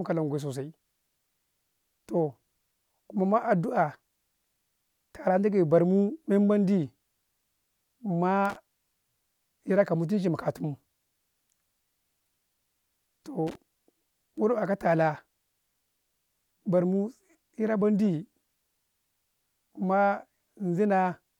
mukalan fau sosai, toh mumaa addu'ah tala, barmu tsira mendii ma zinaa